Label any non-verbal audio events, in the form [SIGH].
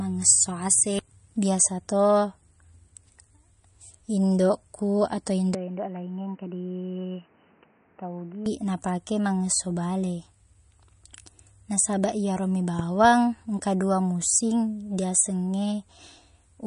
mangngesso ase. Biasa to indoqku ato indoq-indoq laing e engka di [HESITATION] tau Ogiq, napake mangngesso bale. Nasabaq, iyaromi bawang engka dua mussing diaseng e